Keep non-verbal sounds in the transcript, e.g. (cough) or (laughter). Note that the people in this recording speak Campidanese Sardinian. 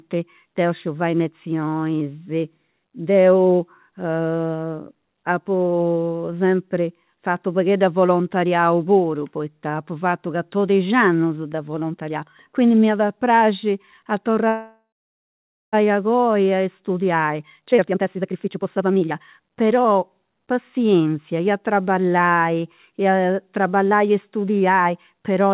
deu sciu fai iniezionis, deu (hesitation) apu sempri fatu u' pagheddu de volontariau puru poita apu fatu catodixi annus de volontariau, quindi m'iat praxi a torrai a goa e a studiai, certu iant essi sacrificius po sa familia, però passienzia, ia traballai, ia traballai e studiai, però